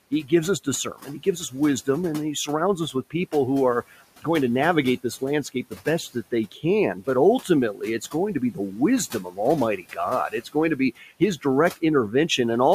He gives us discernment. He gives us wisdom. And he surrounds us with people who are going to navigate this landscape the best that they can. But ultimately, it's going to be the wisdom of Almighty God. It's going to be his direct intervention in